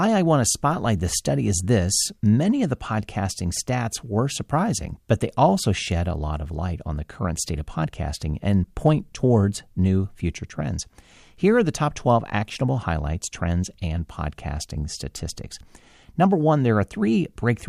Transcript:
I want to spotlight this study is this many of the podcasting stats were surprising, but they also shed a lot of light on the current state of podcasting and point towards new future trends. Here are the top 12 actionable highlights, trends, and podcasting statistics. Number one, there are three breakthrough